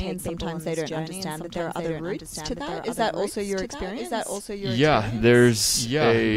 take people on this journey, and sometimes they don't understand that there are other routes to that. Is that also your experience? Yeah,